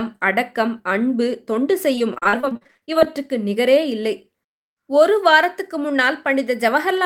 அடக்கம் அன்பு தொண்டு செய்யும் ஆர்வம் இவற்றுக்கு நிகரே இல்லை ஒரு வாரத்துக்கு முன்னால் பண்டித ஜவஹர்லால்